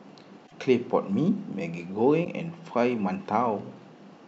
Clay Pot Mee Maggi Goreng and Fried Mantou